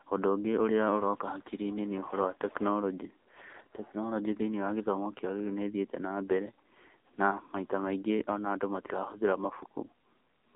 Ũndũ ũngĩ ũrĩa ũroka hakiri-inĩ nĩ ũhoro wa technology. Technology thĩiniĩ wa gĩthomo kĩa rĩu nĩ ĩthiĩte na mbere na maita maingĩ ona andũ matirahũthĩra mabuku